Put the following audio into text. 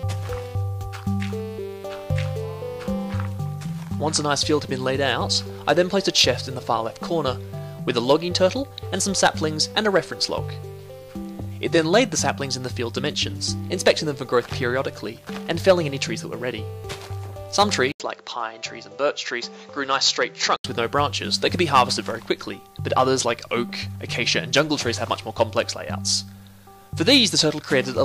Once a nice field had been laid out, I then placed a chest in the far left corner, with a logging turtle and some saplings and a reference log. It then laid the saplings in the field dimensions, inspecting them for growth periodically, and felling any trees that were ready. Some trees, like pine trees and birch trees, grew nice straight trunks with no branches that could be harvested very quickly, but others, like oak, acacia, and jungle trees, have much more complex layouts. For these, the turtle created a